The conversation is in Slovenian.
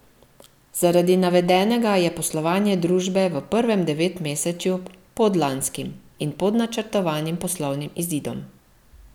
Zaradi navedenega je poslovanje družbe v prvem devetmesečju pod lanskim in pod načrtovanim poslovnim izidom.